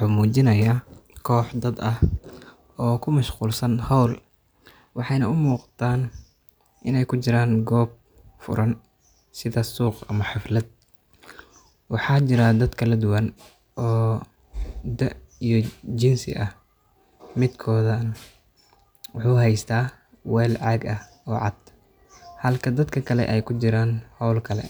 muujinayaa koox dad ah oo mashquul ku ah hawl maalmeed. Waxay u muuqdaan in ay joogaan goob furan, sida suuq ama xaflad. Sawirka waxaa ka muuqda dad kala duwan oo jinsi iyo da’ ahaanba kala duwan. Qof ka mid ah ayaa sita weyl caag ah oo cad, halka dadka kalena ay ku jiraan hawlo kale